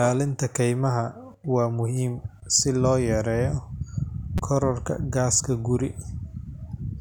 Ilaalinta kaymaha waa muhiim si loo yareeyo kororka gaaska guri.